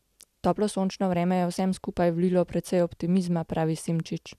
Toplo sončno vreme je vsem skupaj vlilo precej optimizma, pravi Simšič.